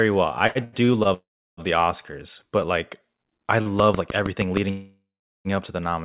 well. I do love the Oscars, but like I love like everything leading up to the